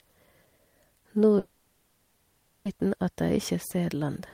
Nordlys, sliten at æ ikkje ser land.